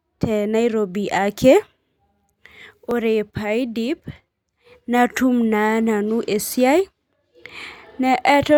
tenairobi ake , ore paidip natum naa nanu esiai naa eton